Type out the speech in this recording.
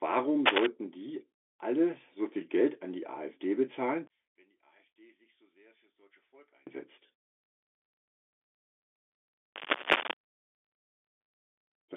warum sollten die alle so viel Geld an die AfD bezahlen, wenn die AfD sich so sehr fürs deutsche Volk einsetzt? Das